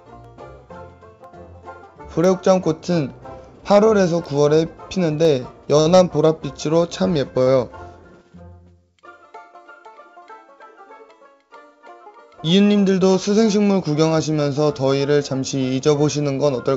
불역장 꽃은 8월에서 9월에 피는데 연한 보랏빛으로 참 예뻐요. 이웃님들도 수생식물 구경하시면서 더위를 잠시 잊어보시는 건